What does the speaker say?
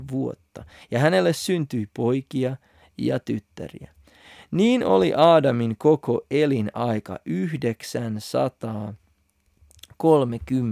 vuotta, ja hänelle syntyi poikia ja tyttäriä. Niin oli Aadamin koko elinaika 900 30